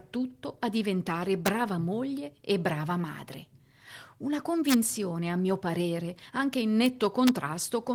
soprattutto a diventare brava moglie e brava madre. Una convinzione, a mio parere, anche in netto contrasto con